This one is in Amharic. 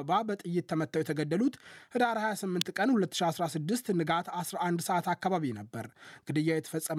አበባ በጥይት ተመተው የተገደሉት ህዳር 28 ቀን 2016 ንጋት 11 ሰዓት አካባቢ ነበር። ግድያ የተፈጸመው